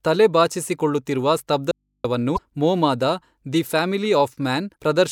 ತಲೆ ಬಾಚಿಸಿಕೊಳ್ಳುತ್ತಿರುವ ಸ್ತಬ್ದಚಿತ್ರವನ್ನು ಮೋಮಾದ, ದಿ ಫ್ಯಾಮಿಲಿ ಆಫ್ ಮ್ಯಾನ್,